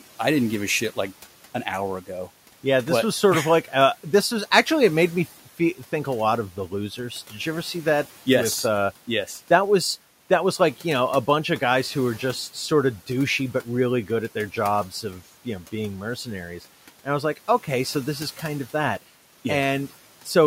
I didn't give a shit like an hour ago. Yeah, this but- was sort of like uh, this was actually it made me f- think a lot of the losers. Did you ever see that? Yes. With, uh, yes. That was that was like you know a bunch of guys who were just sort of douchey but really good at their jobs of you know being mercenaries and i was like okay so this is kind of that yeah. and so